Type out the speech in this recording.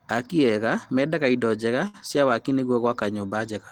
Aki ega mendaga indo njega cia waki nĩguo gwaka nyũmba njega